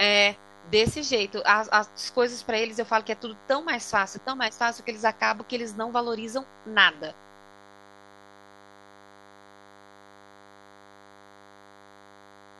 É, desse jeito. As, as coisas para eles, eu falo que é tudo tão mais fácil, tão mais fácil, que eles acabam que eles não valorizam nada.